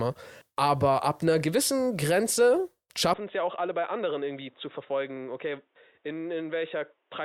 immer. Aber ab einer gewissen Grenze schaffen es ja auch alle bei anderen irgendwie zu verfolgen, okay, in, in welcher